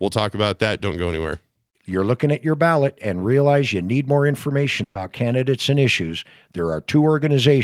We'll talk about that. Don't go anywhere. You're looking at your ballot and realize you need more information about candidates and issues. There are two organizations